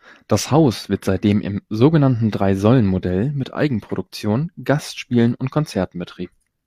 Das Haus wird seitdem im sogenannten „Drei-Säulen-Modell“ mit Eigenproduktionen, Gastspielen und Konzerten betrieben.